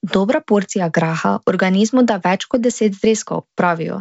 Dobra porcija graha organizmu da več kot deset zrezkov, pravijo.